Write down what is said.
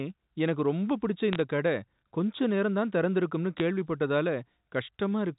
எனக்கு ரொம்ப புடிச்ச இந்தக் கட கொஞ்ச நேரம் தான் திறந்திருக்கும்னு கேள்விப்பட்டதால கஷ்டமா இருக்கு.